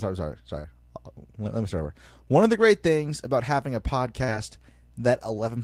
sorry, sorry, sorry. Uh, let, let me start over. One of the great things about having a podcast that 11